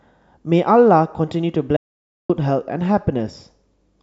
may Allah continue to bless good health and happiness